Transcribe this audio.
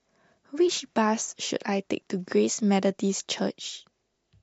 which bus should I take to Grace Methodist Church